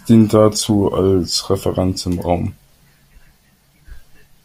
dient dazu als Referenz im Raum.